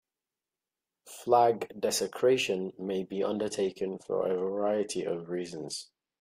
Flag desecration may be undertaken for a variety of reasons.